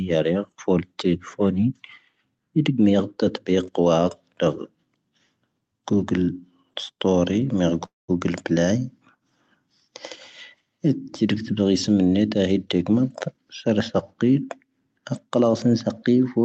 ⴱⵉⵢⴰⵔⴻ ⴽⴻ ⴼo ⵜⵊⴻⴳⴼoⵏⵢ. ⴱⵉⵢⵔⴻ ⴳⵎⵢⴻ ⴳoⵜⴻ ⵜⴰⴱⵉⵇⴰⴰ ⴰⴳ ⴷⴰ ⴳooⴳⵍⴻ ⵙⵜoⵔⵢ ⵎля ⴳooⴳⵍⴻ pⵍⴰⵢ. ⴻⵜ ⵜⵊⴻⴳⴷⴻⴻⵙⵜⴻⵔⵏ ⴳⵉⵙⵉ ⵎⴰⵏⵏ ⴻⴷⴻ ⴻⵀⵉⵜ ⵜⴰⴳⵎⴰⵜ ⵙⵀⴰⵔⴰ ⵙⴰⵇⵉⵔ. ⴰⵇⴰⵍⴰⵙⴰ ⵏⵙⴰⵇⵉⵔ ⴼo